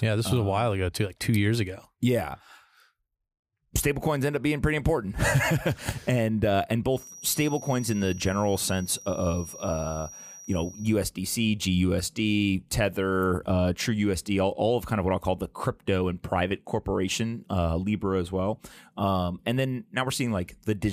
Yeah, this was a um, while ago too, like two years ago. Yeah, stablecoins end up being pretty important, and uh, and both stablecoins in the general sense of uh, you know, USDC, GUSD, Tether, uh, USD, all, all of kind of what I'll call the crypto and private corporation, uh, Libra as well. Um, and then now we're seeing like the digital